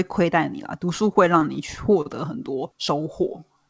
亏待你啦，读书会让你获得很多收获。